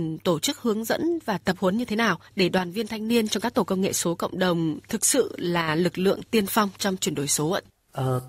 tổ chức hướng dẫn và tập huấn như thế nào để đoàn viên thanh niên trong các tổ công nghệ số cộng đồng thực sự là lực lượng tiên phong trong chuyển đổi số ạ? Ờ,